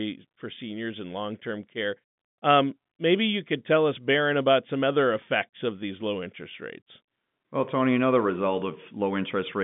for seniors and long term care. Um, maybe you could tell us, Baron, about some other effects of these low interest rates. Well, Tony, another result of low interest